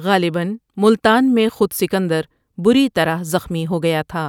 غالباً ملتان میں خود سکندر بری طرح زخمی ہو گیا تھا ۔